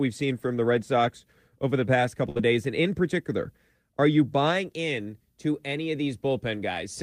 we've seen from the Red Sox over the past couple of days? And in particular, are you buying in to any of these bullpen guys?